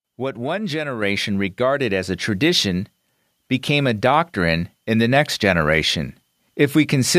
What one generation regarded as a tradition became a doctrine in the next generation. If we consider